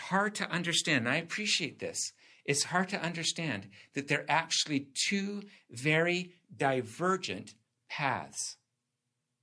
hard to understand. I appreciate this. It's hard to understand that they're actually two very divergent paths.